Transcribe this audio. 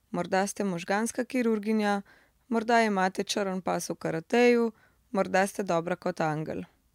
morda ste možganska kirurginja, morda imate črn pas v karateju, morda ste dobra kot angel.